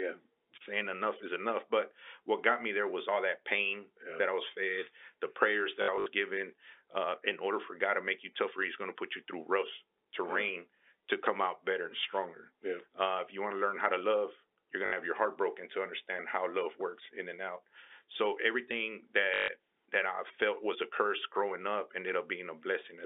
Yeah. Saying enough is enough. But what got me there was all that pain yeah. that I was fed, the prayers that I was given. Uh, in order for God to make you tougher, He's going to put you through rough terrain to come out better and stronger. Yeah. Uh, if you want to learn how to love, you're gonna have your heart broken to understand how love works in and out. So everything that that I felt was a curse growing up ended up being a blessing